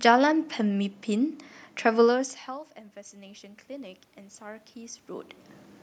Jalan Pemimpin Travellers' Health and Vaccination Clinic and Sarkies Road